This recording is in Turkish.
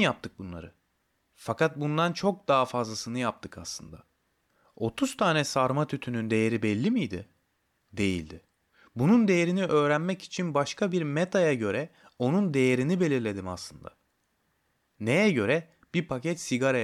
yaptık bunları. Fakat bundan çok daha fazlasını yaptık aslında. 30 tane sarma tütünün değeri belli miydi? Değildi. Bunun değerini öğrenmek için başka bir metaya göre onun değerini belirledim aslında. Neye göre? Bir paket sigaraya